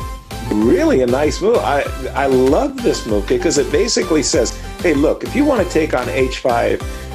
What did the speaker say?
Really a nice move. I, I love this move because it basically says, hey, look, if you want to take on H5,